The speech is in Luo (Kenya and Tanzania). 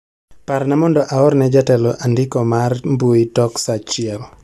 Parna mondo aorne jatelo andiko mar mbui tok saa achiel.